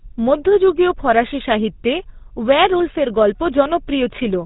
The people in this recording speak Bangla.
মধ্যযুগীয় ফরাসি সাহিত্যে ওয়্যারউলফের গল্প জনপ্রিয় ছিল।